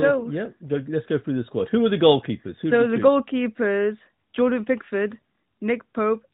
go. us? Yeah, go, let's go through the squad. Who are the goalkeepers? Who so the choose? goalkeepers: Jordan Pickford, Nick Pope,